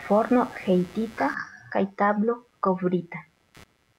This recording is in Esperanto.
forno hejtita kaj tablo kovrita.